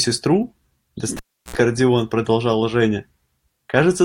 сестру, – доставая аккордеон, продолжала Женя, – кажется,